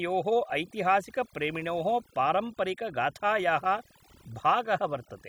ऐतिहासिकप्रेमिणोः पारम्परिकगाथायाः भागः वर्तते